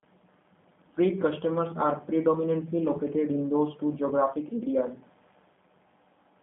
Freight customers are predominantly located in those two geographic areas.